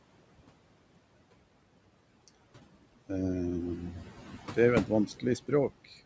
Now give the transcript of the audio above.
Det er jo et vanskelig språk.